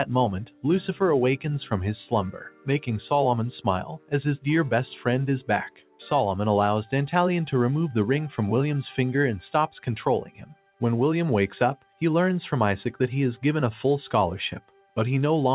that moment, Lucifer awakens from his slumber, making Solomon smile as his dear best friend is back. Solomon allows Dantalion to remove the ring from William's finger and stops controlling him. When William wakes up, he learns from Isaac that he is given a full scholarship, but he no